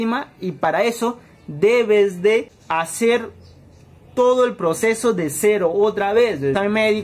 y para eso debes de hacer todo el proceso de cero otra vez. El examen médico,